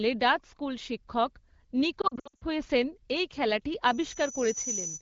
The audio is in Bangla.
ডাচ স্কুল শিক্ষক, নিকো ব্রোখুয়েসেন, এই খেলাটি আবিষ্কার করেছিলেন।